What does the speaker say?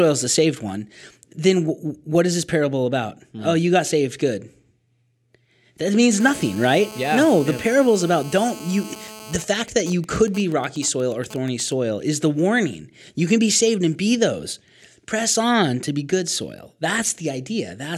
soil is the saved one, then w- what is this parable about? Mm. Oh, you got saved, good. That means nothing, right? Yeah. No, the yeah. parable is about don't you. The fact that you could be rocky soil or thorny soil is the warning. You can be saved and be those press on to be good soil. That's the idea. That's